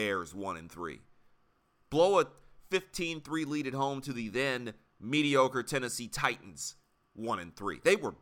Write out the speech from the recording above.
Bears one and three. Blow a 15 3 lead at home to the then mediocre Tennessee Titans one and three. They were